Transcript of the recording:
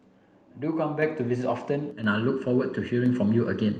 do come back to visit often and I look forward to hearing from you again